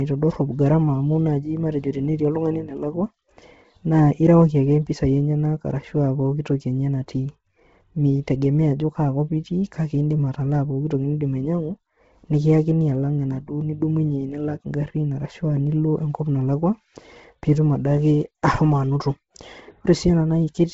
naitodorrop gharama amu naaji matejo tenetii oltung'ani enelakua naa irewaki ake impisai enyenak arashua pokitoki enye natii mitegemea ajo kaakop itii kake indim atalaa nindim ainyang'u nikiyakini alang enaduo nidumunye nilak ingarrin arashua nilo enkop nalakua piitum adake ahomo anoto ore sii ena nai ketii